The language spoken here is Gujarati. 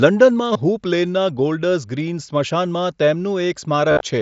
લંડનમાં હૂપ લેનનાં ગોલ્ડર્સ ગ્રીન સ્મશાનમાં તેમનું એક સ્મારક છે.